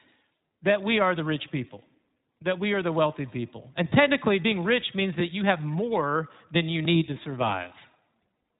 that we are the rich people, that we are the wealthy people. And technically, being rich means that you have more than you need to survive.